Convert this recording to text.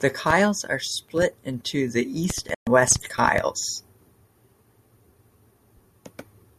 The Kyles are split into the East and West kyles.